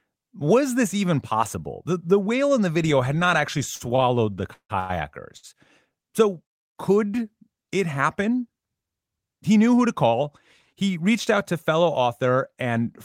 was this even possible? The, the whale in the video had not actually swallowed the kayakers. So could it happen? He knew who to call. He reached out to fellow author and